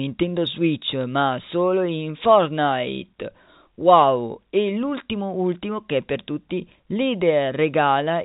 Nintendo Switch ma solo in Fortnite. Wow! E l'ultimo ultimo che è per tutti, Leader regala